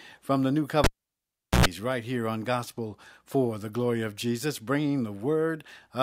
from the New Covenant right here on Gospel for the Glory of Jesus, bringing the Word of